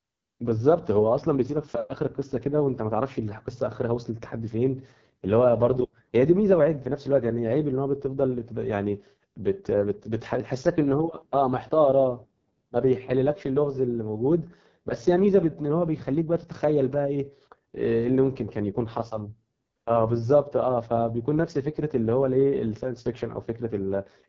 بالظبط هو اصلا بيسيبك في اخر القصه كده وانت ما تعرفش القصه اخرها وصلت لحد فين اللي هو برضو هي دي ميزه وعيب في نفس الوقت يعني عيب ان هو بتفضل تبقى- يعني بت بت بتح- بتحسسك ان هو اه محتار اه ما بيحللكش اللغز اللي موجود بس هي ميزه بت- ان هو بيخليك بقى تتخيل بقى ايه إيه اللي ممكن كان يكون حصل اه بالظبط اه فبيكون نفس فكره اللي هو الايه الساينس فيكشن او فكره ال...